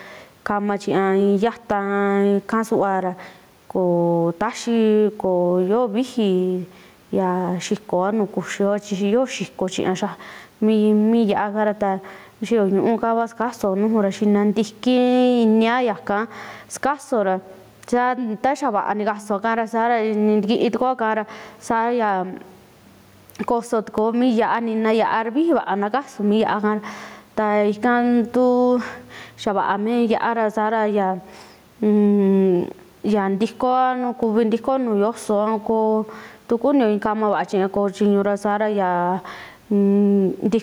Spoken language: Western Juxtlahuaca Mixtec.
kamachiña yaata ikaa suvaa ra koo taxii, chi koo yoo vijii ya xikooa nuu kuxuio chi yoo xikoo chiña xa'a- mi mi yaakara ta xioo ñuu kua sakasoa nuju ra ta xiina ntiki inia yaka sukaauo ra saa taaya vaa nikasuakara sara ntikii tukuakara saa ya kosootukuo mi ya'a, nina mi ya'a, vijii vaa na kasu mi ya'a ikara ta ika tuu xaa vaa mi ya'a sara ya un ya ya ntikooa, a kuvi tikoa nuju yosoo a koo tu kunio i'i kamava chiña koo chiñura sara